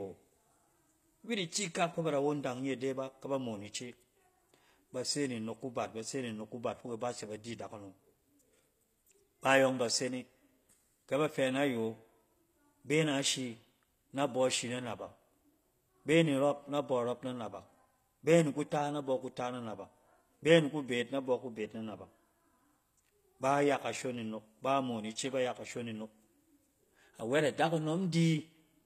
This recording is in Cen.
iba tsɛ ba di dakunom. Ba yɔng ba se ne, kɛ ba fɛ nayo be na shi na bɔ shi na nabak, be ni rɔb na bɔ rɔb na nabak be ni kuta, na bɔ kuta na nabak, be ni kubeet, na bɔ kubeet na nabak. Ba yakashon ni nok, ba moon ice ba ya kashon ni nok. A wɛt adakunom di